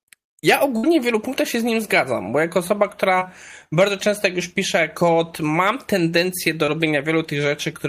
Ja ogólnie w wielu punktach się z nim zgadzam, bo jako osoba, która bardzo często, jak już pisze kod, mam tendencję do robienia wielu tych rzeczy, które